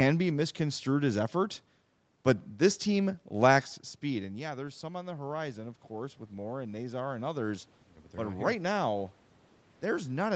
can be misconstrued as effort. But this team lacks speed. And yeah, there's some on the horizon, of course, with Moore and Nazar and others. Yeah, but, but right here. now, there's not